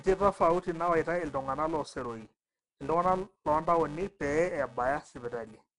tofauti nawaita iltung'anak looseroi iltung'anak loontaoni pee ebaya sipitali